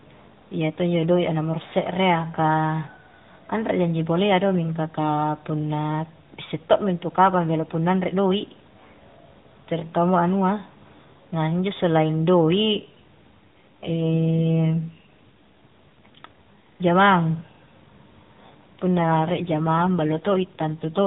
iya to injo doik a nomor se're iya, ka anreja injo polea do, mingka ka punna ni isse to mintu kapang bela punna anre doik, ntere kamua anua na injo selain doik, jamaang punna rie jamaang ballo to i tantu to